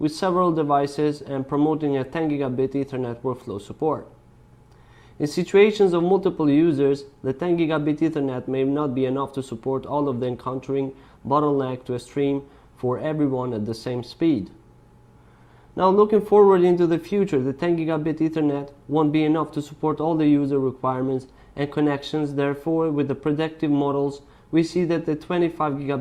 with several devices and promoting a 10 gigabit Ethernet workflow support. In situations of multiple users, the 10 gigabit Ethernet may not be enough to support all of the encountering bottleneck to a stream for everyone at the same speed. Now looking forward into the future, the 10 gigabit Ethernet won't be enough to support all the user requirements and connections. Therefore, with the predictive models, we see that the 25 gigabit